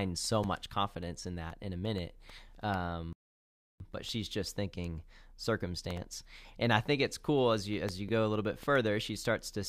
so much confidence in that in a minute. Um, but she's just thinking circumstance. And I think it's cool as you as you go a little bit further, she starts to